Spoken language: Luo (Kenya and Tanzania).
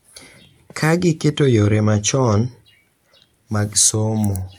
Ka giketo yore machon mag somo,